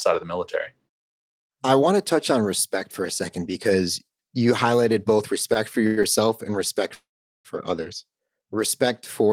of the military. I want to touch on respect for a second because you highlighted both respect for yourself and respect for others. Respect for